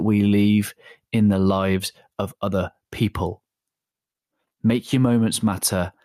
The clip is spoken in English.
we leave in the lives of other people. Make your moments matter.